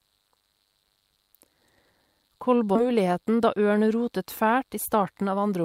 Kolbotn muligheten da Ørn rotet fælt i starten av 2.